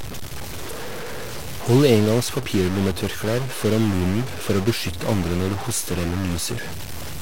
Hold engangs papirlommetørklær foran munnen for å beskytte andre når du hoster eller nyser.